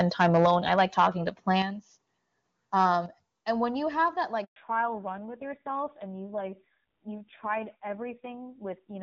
time alone. I like talking to plants. Um, and when you have that like trial run with yourself and you've like, you've tried everything with, you